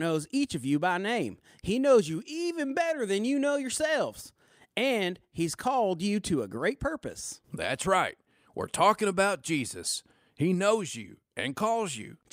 knows each of you by name. He knows you even better than you know yourselves. And he's called you to a great purpose. That's right. We're talking about Jesus. He knows you and calls you.